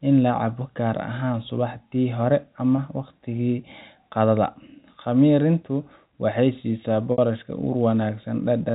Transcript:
in la cabo gaar ahaan subaxii hore ama waqtiga qadada. Khamirintu waxay siisaa boorashka ur wanaagsan, dhadhan